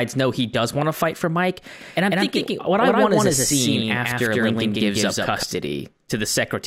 no he does want to fight for Mike. And I'm thinking what I want is a scene after Lincoln gives up custody to the